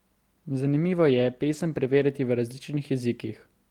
Zanimivo je pesem preverjati v različnih jezikih.